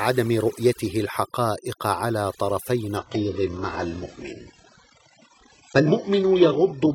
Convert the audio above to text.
وعدم رؤيته الحقائق على طرفي نقيض مع المؤمن فالمؤمن يغض